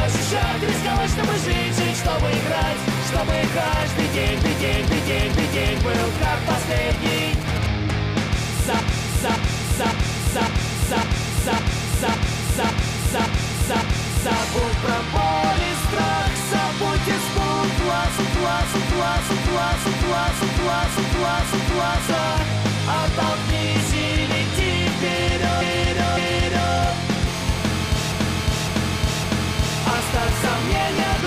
ощущать Рисковать, чтобы жить, жить, чтобы играть Чтобы каждый день был как последний Забудь про боль